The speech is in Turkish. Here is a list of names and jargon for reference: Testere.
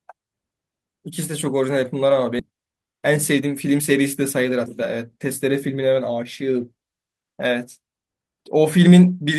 İkisi de çok orijinal yapımlar ama benim En sevdiğim film serisi de sayılır hatta. Evet. Testere filmine ben aşığım. Evet. O filmin